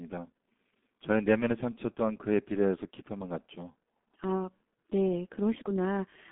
저의 내면의 상처 또한 그에 비례해서 깊어만 갔죠. 아, 네, 그러시구나.